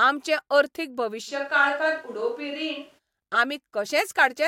आमचें अर्थीक भविश्य काळखांत उडोवपी रीण आमी कशेच काडचे